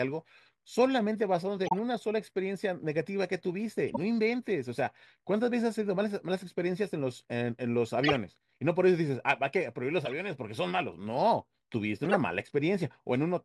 algo solamente basándote en una sola experiencia negativa que tuviste. No inventes. O sea, ¿cuántas veces has tenido malas, malas experiencias en los, en, en los aviones? Y no por eso dices, ah, ¿va qué? Prohibir los aviones porque son malos. No, tuviste una mala experiencia o en un